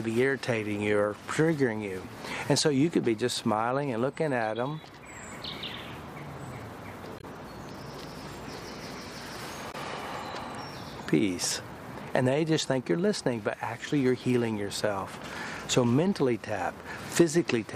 be irritating you or triggering you. And so you could be just smiling and looking at them. Peace. And they just think you're listening, but actually you're healing yourself. So mentally tap, physically